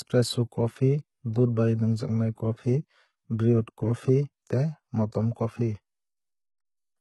Espresso coffee dudh bai nwjaknai cofeee brewed coffee tei motom coffee.